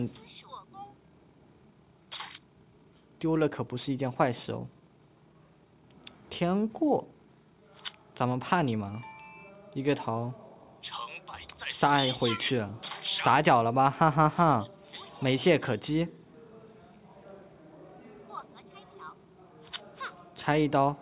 丢了可不是一件坏事哦。天过，咱们怕你吗？一个头，杀回去，砸脚了吧！哈哈哈，没懈可击。开一刀，